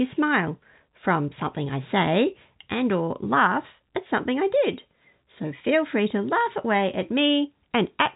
you smile from something I say and or laugh at something I did. So feel free to laugh away at me and at